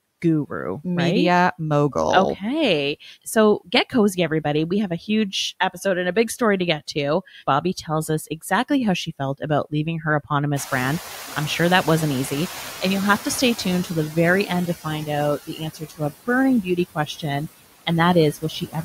guru, right? media mogul. Okay. So get cozy, everybody. We have a huge episode and a big story to get to. Bobbi tells us exactly how she felt about leaving her eponymous brand. I'm sure that wasn't easy. And you'll have to stay tuned to the very end to find out the answer to a burning beauty question. And that is will she ever